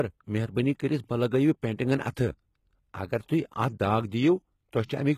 مہربٲنی کٔرتھ مہٕ لگٲوِو پینٹنگن اتھہٕ ۔ اگر تُہۍ اتھ داغ دِیو ، تۄہہ چھ امِكِۍ